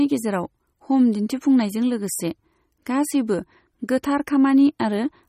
गेजेराव ह'म दिन्थिफुंनायजों लोगोसे गासैबो गोथार खामानि आरो